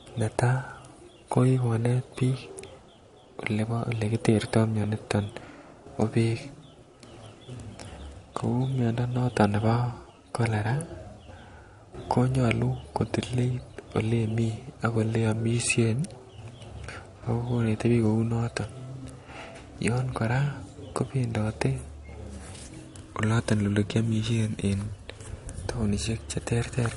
netai ko konet bik olekitertoi mianito bo Beek kou miando noto nebo cholera ko nyolu kotililt Ole Imii ak Ole iomisien ako konet bik kou noto yon kora kobendote Ole kiomisien en taon en taonisiek Che terter